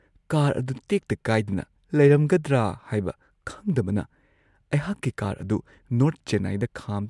car ꯑꯗꯨ ꯇꯦꯛꯇ ꯀꯥꯏꯗꯅ ꯂꯩꯔꯝꯒꯗ꯭ꯔꯥ ꯍꯥꯏꯕ ꯈꯪꯗꯕꯅ ꯑꯩꯍꯥꯛꯀꯤ ꯀꯥꯔ ꯑꯗꯨ ꯅꯣꯔꯊ ꯆꯦꯟꯅꯥꯏꯗ ꯈꯥꯝꯗꯨꯅ